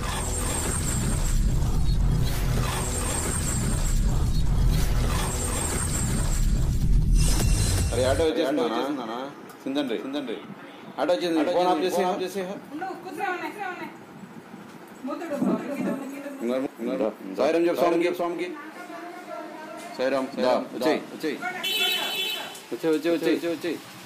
అరే ఆటో వచ్చేసిందానా సింధండ్రి సిందండ్రి ఆటో వచ్చేసింది ఫోన్ ఆఫ్ చేసే దా సాయిరామ్ చెప్పు స్వామికి సాయిరామ్ దా వచ్చేయి వచ్చే వచ్చే వచ్చేయి